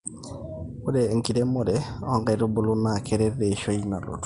ore enkiremore onkaitubulu naa keret eishoi nalotu